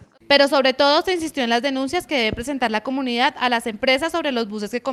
Pero sobre todo se insistió en las denuncias que debe presentar la comunidad a las empresas sobre los buses que